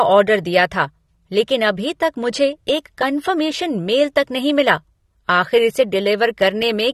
Order दिया था, लेकिन अभी तक मुझे एक कन्फर्मेशन मेल तक नहीं मिला। आख़िर इसे डिलीवर करने में